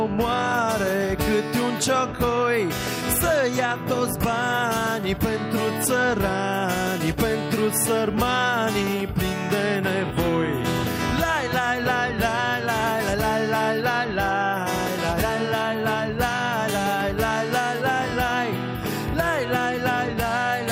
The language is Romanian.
omoare câte un ciocoi Să ia toți banii Pentru țăranii Pentru sărmanii Plini de nevoi Lai, lai, lai, lai, lai, lai, lai, lai, lai, lai